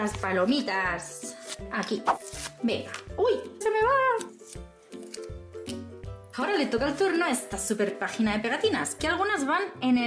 las palomitas. Aquí. Venga. ¡Uy! ¡Se me va! Ahora le toca el turno a esta super página de pegatinas, que algunas van en